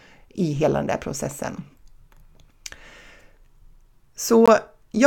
i hela den där processen. Så jag